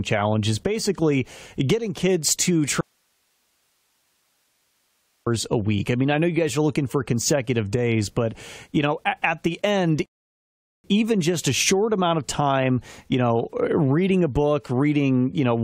challenge is basically getting kids to try hours a week. I mean, I know you guys are looking for consecutive days, but you know, at, at the end, even just a short amount of time, you know, reading a book, reading, you know,